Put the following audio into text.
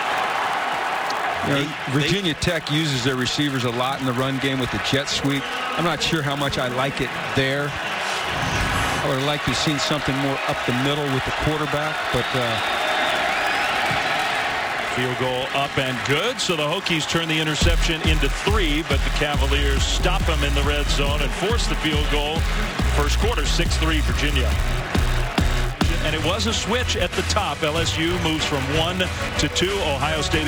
You know, Virginia Tech uses their receivers a lot in the run game with the jet sweep. I'm not sure how much I like it there. I would have liked to have seen something more up the middle with the quarterback, but uh, Field goal up and good. So the Hokies turn the interception into three, but the Cavaliers stop them in the red zone and force the field goal. First quarter, 6-3 Virginia. And it was a switch at the top. LSU moves from one to two. Ohio State,